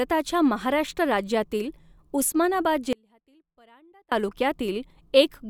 भारताच्या महाराष्ट्र राज्यातील उस्मानाबाद तालुक्यातील एक